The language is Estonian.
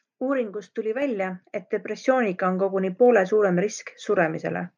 Uuringust tuli välja, et depressiooniga on koguni poole suurem risk suremisele.